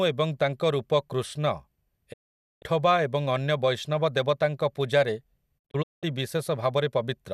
ଏବଂ ତାଙ୍କ ରୂପ କୃଷ୍ଣ ବିଠୋବା ଏବଂ ଅନ୍ୟ ବୈଷ୍ଣବ ଦେବତାଙ୍କ ପୂଜାରେ ତୁଳସି ବିଶେଷ ଭାବରେ ପବିତ୍ର